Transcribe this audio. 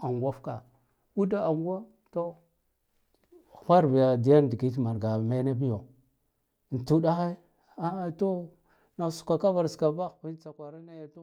angwa fka uda angwa ko hwarba yan digit mangaha bi manabiyo tsa uɗa he aa to na skwa ka kav skwa bah vud tskakwarane to